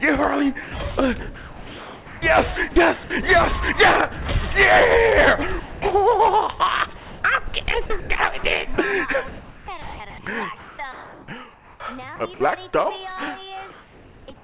Yeah, Harley! Uh, yes! Yes! Yes! Yeah! Yeah! I always said I had a black thumb. Now a you black thumb? It's